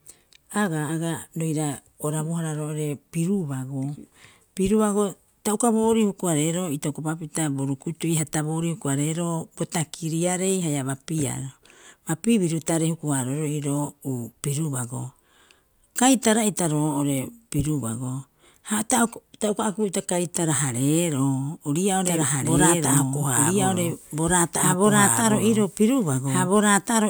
Agaa, aga roira orabohara roo'ore pirubago. Pirubago ta uka boorii huku- haareero itokopapita bo rukutui, ha ita boorii huku- hareeroo bo takiriarei haia bapiaro. Bapibiru taarei kuku- haaroeroo iiroo uu pirubago. Kaitara'ita roo'ore pirubago ha ta uk- uka a kukupita kaitara- hareeroo, ori'ii'aa oo'ore bo raata a hoko- haaboroo. Ha bo raata'oro iiroo pirubago,